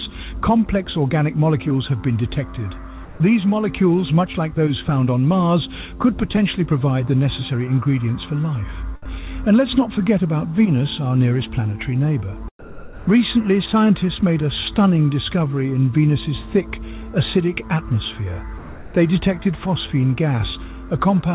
complex organic molecules have been detected. These molecules, much like those found on Mars, could potentially provide the necessary ingredients for life. And let's not forget about Venus, our nearest planetary neighbour. Recently, scientists made a stunning discovery in Venus's thick, acidic atmosphere. They detected phosphine gas, a compound